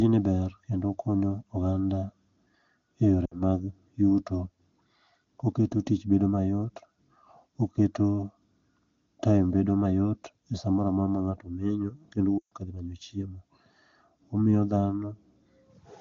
Tijni ber kendo okonyo ohala e yore mag yuto, oketo tich bedo mayot. Oketo time bedo mayot e sa mora mora ma ng'ato ni e yo kendo ka dhi manyo chiemo. Omiyo dhano